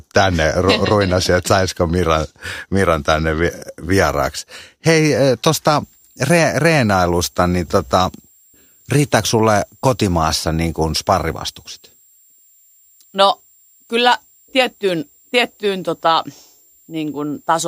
tänne, ru- ruinasi, että saisiko Miran, Miran tänne vi- vieraaksi. Hei, eh, tuosta re- reenailusta, niin tota, riittääkö sulle kotimaassa niin kuin sparrivastukset? No kyllä tiettyyn, tiettyyn tota, niin kuin tasoon,